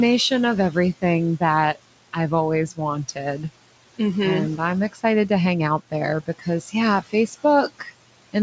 of everything that I've always wanted. Mm-hmm. And I'm excited to hang out there because yeah, Facebook and